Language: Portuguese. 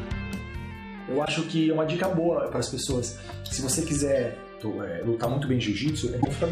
Eu acho que é uma dica boa para as pessoas. Se você quiser é, lutar tá muito bem jiu-jitsu, é bom ficar com